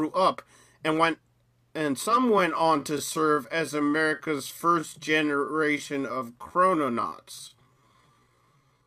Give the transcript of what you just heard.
up and went and some went on to serve as America's first generation of chrononauts.